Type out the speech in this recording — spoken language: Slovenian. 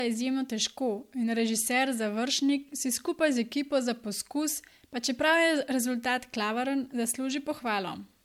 izjemno težko in režiser Završnik si skupaj z ekipo za poskus, pa čeprav je rezultat klavrn, zasluži pohvalo.